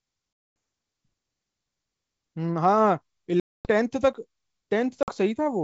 हम्म, हाँ eleven tenth तक tenth तक सही था वो